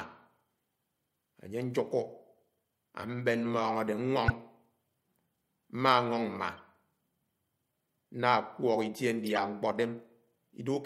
añye ajùkú abén m̃mọng adé ñwọng, mma ñwọng m̃má nna kwọk itie ndia ñkpọdé idéhé